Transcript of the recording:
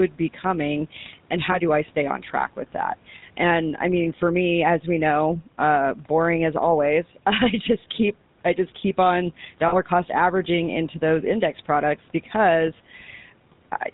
be coming and how do i stay on track with that and i mean for me as we know uh, boring as always i just keep I just keep on dollar cost averaging into those index products because I,